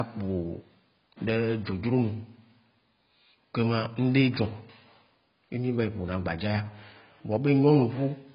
kpo ɖe dzrodzro nuo. Kema ŋ'ɖe ye dzɔ ye mi va yi ƒona agbadza ya. Vɔ be nyɔnuʋu,